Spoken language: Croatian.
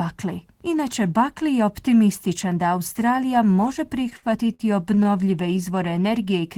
Buckley. Inače, Buckley je optimističan da Australija može prihvatiti obnovljive izvore energije i